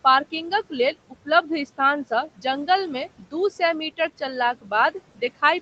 पार्किंगक लेल उपलब्ध स्थानसँ जङ्गलमे दू सए मीटर चललाक बाद देखाय